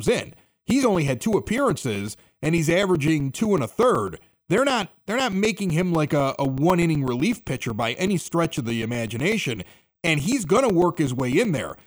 in. He's only had two appearances and he's averaging two and a third they're not they're not making him like a, a one inning relief pitcher by any stretch of the imagination. And he's gonna work his way in there.